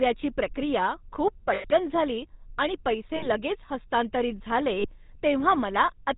प्रक्रिया खूप पटकन झाली आणि पैसे लगेच हस्तांतरित झाले तेव्हा मला